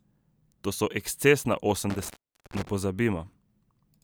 To so ekscesna osemdeseta, pozabimo.